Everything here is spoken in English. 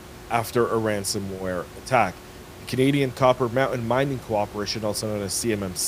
after a ransomware attack. The Canadian Copper Mountain Mining Corporation, also known as CMMC,